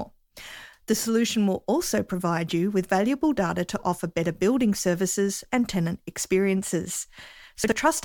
The solution will also provide you with valuable data to offer better building services and tenant experiences. So trust